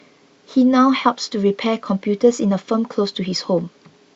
he now helps to repair computers in a firm close to his home